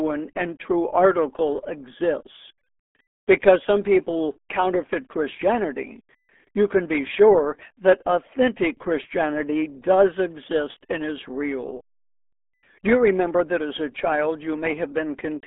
and true article exists. Because some people counterfeit Christianity, you can be sure that authentic Christianity does exist and is real. Do you remember that as a child you may have been content